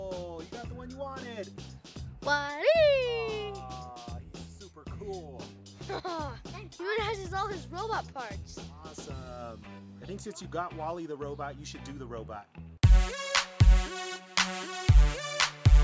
You got the one you wanted! WALL-E! Aww, he's super cool. he utilizes all his robot parts. Awesome. I think since you got WALL-E the robot, you should do the robot.